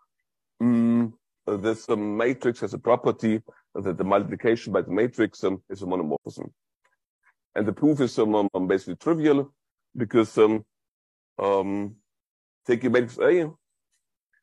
um, this um, matrix has a property that the multiplication by the matrix um, is a monomorphism. And the proof is um, um, um, basically trivial because um, um, take your matrix A, eh,